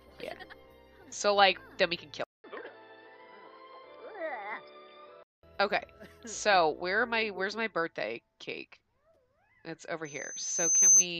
yeah. So, like, then we can kill her. Okay. So where my where's my birthday cake? It's over here. So can